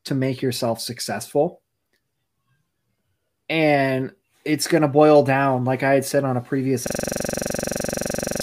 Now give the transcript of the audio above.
to make yourself successful. And it's going to boil down like I had said on a previous guys